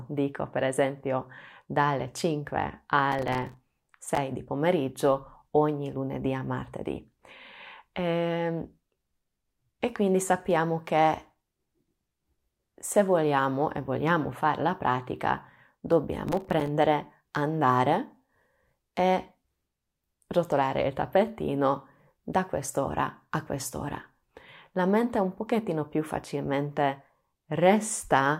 dico per esempio dalle 5 alle 6 di pomeriggio ogni lunedì a martedì. E, ehm, e quindi sappiamo che se vogliamo e vogliamo fare la pratica, dobbiamo prendere, andare e rotolare il tappetino da quest'ora a quest'ora. La mente un pochettino più facilmente resta